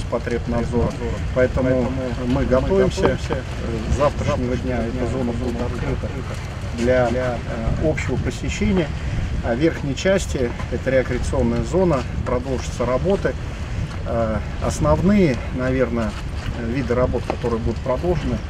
Роспотребнадзора. Поэтому мы готовимся. С завтрашнего дня эта зона будет открыта для общего посещения. А в верхней части, это реаккреационная зона, продолжится работы. Э, основные, наверное, виды работ, которые будут продолжены,